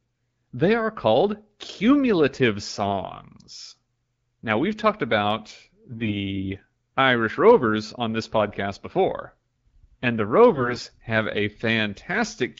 They are called cumulative songs. Now, we've talked about the Irish Rovers on this podcast before. And the Rovers have a fantastic